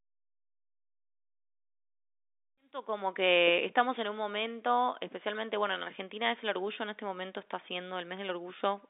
Em, siento como que estamos en un momento, especialmente, bueno, en Argentina es el orgullo, en este momento está siendo el mes del orgullo,